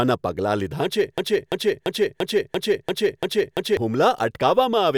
પગલાં લીધાં છે, હુમલા અટકાવવામાં